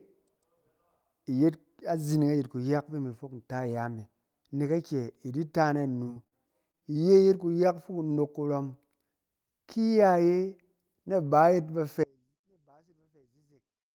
yet azining ayɛt kuyak fi imi fok nta ya me. Nɛk akyɛ i di ta nanu, iye ye kuyak fi inok kurɔm, ki iya ye na iba yit ba fɛ-